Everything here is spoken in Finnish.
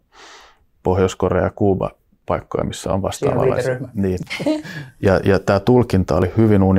Pohjois-Korea ja Kuuba paikkoja, missä on vastaavalla. Niin. Ja, ja tämä tulkinta oli hyvin